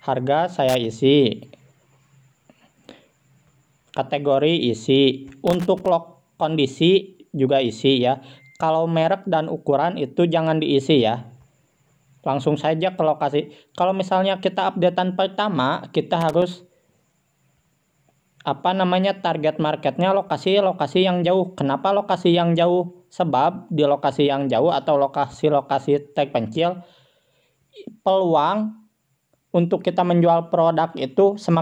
Harga saya isi. Kategori isi. Untuk lock kondisi juga isi ya. Kalau merek dan ukuran itu jangan diisi ya. Langsung saja ke lokasi. Kalau misalnya kita updatean pertama, kita harus apa namanya target marketnya lokasi-lokasi yang jauh. Kenapa lokasi yang jauh? Sebab di lokasi yang jauh atau lokasi-lokasi terpencil peluang untuk kita menjual produk itu